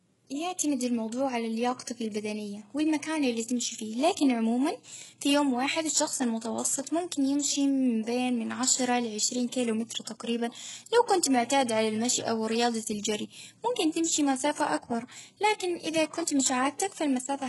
بيعتمد الموضوع على لياقتك البدنية، والمكان اللي تمشي فيه ،لكن عموما في يوم واحد الشخص المتوسط ممكن يمشي من بين من عشرة لعشرين كيلو متر تقريبا، لو كنت معتاد على المشي أو رياضة الجري ممكن تمشي مسافة أكبر، لكن إذا كنت مش عادتك المسافة